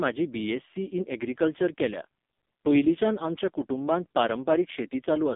म्हाजी B S C in agriculture केल्या. पयलींच्यान आमच्या कुटूंबांत पारंपारीक शेती चालू